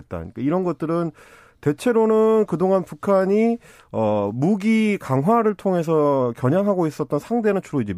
을 그러니까 이런 것들은 대체로는 그동안 북한이 어 무기 강화를 통해서 겨냥하고 있었던 상대는 주로 이제